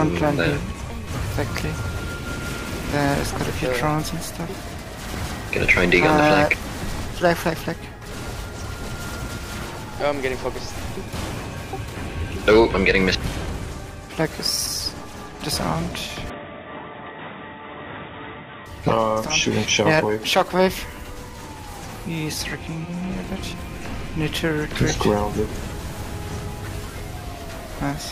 Exactly. Exactly. Uh, There's quite a few drones and stuff. Gonna try and dig uh, on the uh, flag. Flag, flag, flag. Oh, I'm getting focused. Oh, I'm getting missed. Flag is disarmed. Uh, shooting shockwave. Yeah, shockwave. He's wrecking me a bit. Nature retreat. He's grounded. Nice.